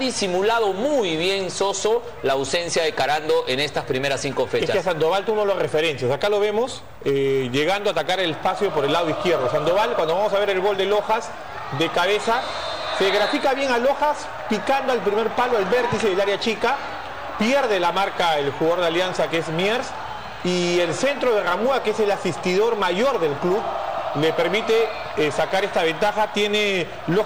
disimulado muy bien Soso la ausencia de Carando en estas primeras cinco fechas. Es que Sandoval tuvo no referencias. Acá lo vemos eh, llegando a atacar el espacio por el lado izquierdo. Sandoval, cuando vamos a ver el gol de Lojas de cabeza, se grafica bien a Lojas, picando al primer palo al vértice del área chica. Pierde la marca el jugador de Alianza que es Miers. Y el centro de Ramúa, que es el asistidor mayor del club, le permite eh, sacar esta ventaja. Tiene Lojas